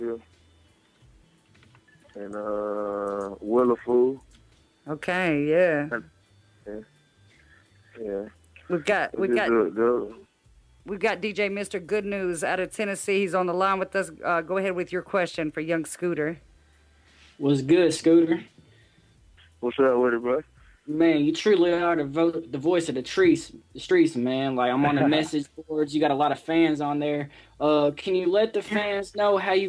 and uh, of Fool. Okay, yeah. yeah. Yeah. We've got, we've got. We've got DJ Mr. Good News out of Tennessee. He's on the line with us. Uh, go ahead with your question for young Scooter. What's good, Scooter? What's up with it, bro? Man, you truly are the, vo- the voice of the trees, the streets, man. Like I'm on the message boards. You got a lot of fans on there. Uh, can you let the fans know how you